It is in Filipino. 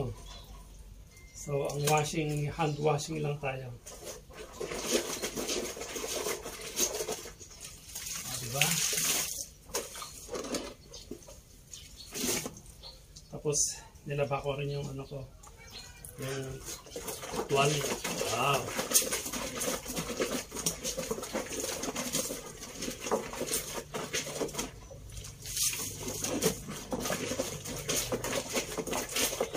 So, ang washing, hand washing lang tayo. Ah, diba? Tapos, nilaba ko rin yung ano ko, yung tuwali. Wow!